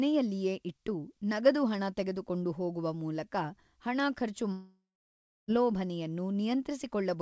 ಮನೆಯಲ್ಲಿಯೇ ಇಟ್ಟು, ನಗದು ಹಣ ತೆಗೆದುಕೊಂಡು ಹೋಗುವ ಮೂಲಕ ಹಣ ಖರ್ಚು ಪ್ರಲೋಭನೆಯನ್ನು ನಿಯಂತ್ರಿಸಿಕೊಳ್ಳಬಹುದು.